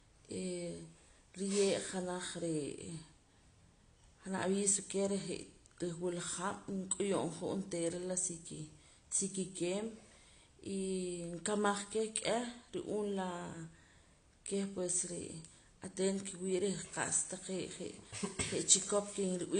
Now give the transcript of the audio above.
eh nriye' janaj re'ee janaj aviso keh reh je' tah wula hab' nk'uyun'jaa onteera la siki sikikeem y nkamaj keh k'eh ru'uum laa keh pues re'e atento ki'wii reh qa'sa taqee' je' chikop nrub'iiq